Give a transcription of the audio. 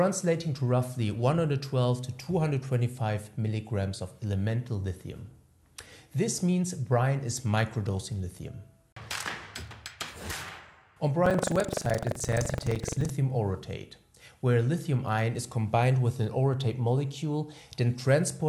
translating to roughly 112 to 225 milligrams of elemental lithium. This means Bryan is microdosing lithium. On Bryan's website, it says he takes lithium orotate, where lithium ion is combined with an orotate molecule, then transport